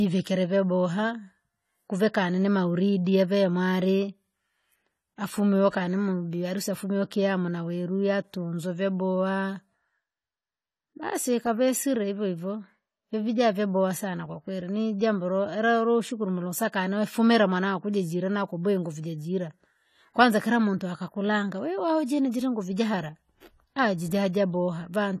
Vivekere ve boha kuvekane namahuridi eve mare afumue ukani mudi arusi afumuekia mnaweruya tumzoveboha. Basi kavesire ivovo, ivija veboha sana kwakweli, nijambo raromshukuru mulungu sekano fumera mwanako kukujira nakubwengu vijajira. Kwamza kila muntu akakulanga wee ooji nivijilangu kujehala. Aji jaja boha vantu